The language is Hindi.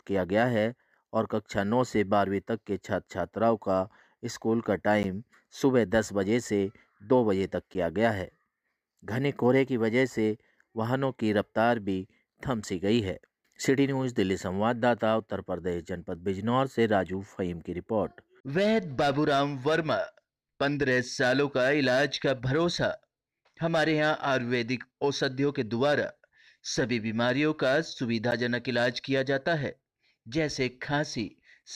किया गया है और कक्षा नौ से बारहवीं तक के छात्र छात्राओं का स्कूल का टाइम सुबह दस बजे से दो बजे तक किया गया है घने कोहरे की वजह से वाहनों की रफ्तार भी थम सी गई है सिटी न्यूज़ दिल्ली संवाददाता उत्तर प्रदेश जनपद बिजनौर से राजू फहीम की रिपोर्ट वैद बाबूराम वर्मा पंद्रह सालों का इलाज का भरोसा हमारे यहाँ आयुर्वेदिक औषधियों के द्वारा सभी बीमारियों का सुविधाजनक इलाज किया जाता है जैसे खांसी